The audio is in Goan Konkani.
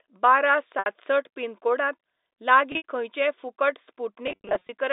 बारा सातसठ पिनकोडांत लागीं खंयचेंय फुकट स्पुटनिक लसीकरण